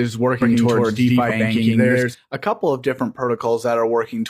is working towards DeFi banking. There's a couple of different protocols that are working